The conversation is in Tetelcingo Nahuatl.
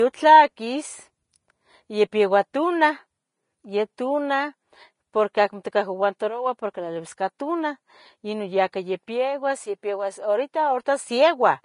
youtlaquis ya pieba tuna, ya tuna, porque acmo itaguantarouah porque tlailibisca tuna, ino yahca yapiebas, yapiebas, horita, horita sieua,